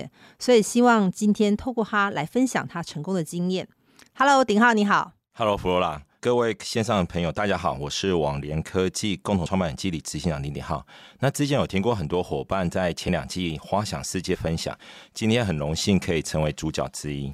所以希望今天透过他来分享他成功的经验。Hello，鼎浩你好。Hello，弗罗拉。各位线上的朋友，大家好，我是网联科技共同创办人、经理、执行长林鼎浩。那之前有听过很多伙伴在前两季花想世界分享，今天很荣幸可以成为主角之一。